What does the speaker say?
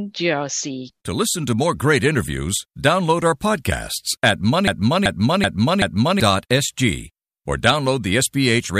GRC. To listen to more great interviews, download our podcasts at moneyfm893.sg or download the SPH